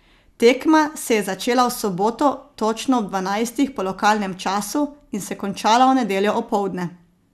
Tekma se je začela v soboto točno ob dvanajstih po lokalnem času in se končala v nedeljo opoldne.